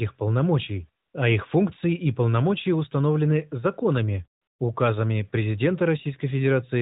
полномочий, а их функции и полномочия установлены законами, указами президента Российской Федерации